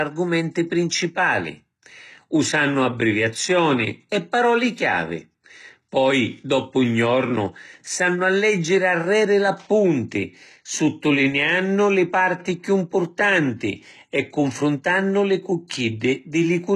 l’argumenti principali, usannu abbriviazioni e paroli chiavi. Poi, doppu ’n jornu, s’hannu a leggiri arreri l’appunti suttalineannu li parti chiù mpurtanti e cunfruntannuli cu chiddi di li